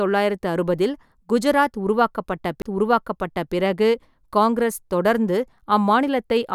தொள்ளாயிரத்து அறுபதில் குஜராத் உருவாக்கப்பட்ட பிறகு காங்கிரஸ் தொடர்ந்து அம்மாநிலத்தை